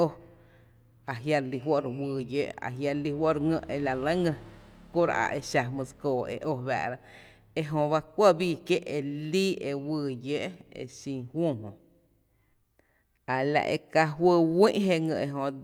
ó a jia’ re lí fó’ ere wyy fǿǿ lǿǿ’ ajia’ relí fó’ ere ngý la kú re lé ngý kí xiro a exa jmyy dse koo e ó re fáá’rá ejöba kue bíí kié’ e líí e wyy llǿǿ’ exin fǿǿ jö, a la e ka fý wÿ’ e ngý ejö,